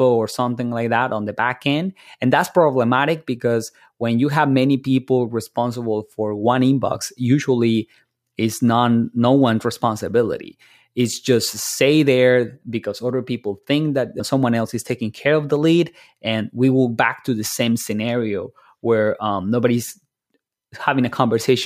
or something like that on the back end and that's problematic because when you have many people responsible for one inbox usually it's non no one's responsibility it's just stay there because other people think that someone else is taking care of the lead and we will back to the same scenario where um, nobody's having a conversation